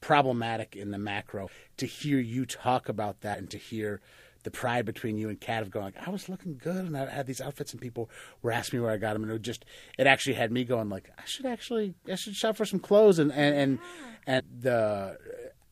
problematic in the macro. To hear you talk about that and to hear the pride between you and Kat of going, like, I was looking good and I had these outfits and people were asking me where I got them and it just it actually had me going like I should actually I should shop for some clothes and and and, yeah. the